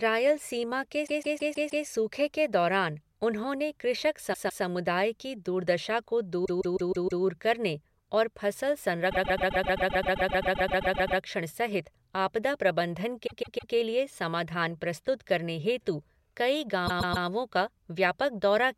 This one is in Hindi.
रायलसीमा के सूखे के दौरान, उन्होंने कृषक समुदाय की दुर्दशा को दूर करने और फसल संरक्षण सहित आपदा प्रबंधन के लिए समाधान प्रस्तुत करने हेतु कई गाँवों का व्यापक दौरा